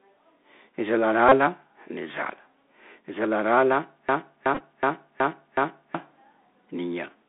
izalaraala nizal. izalaraah niya.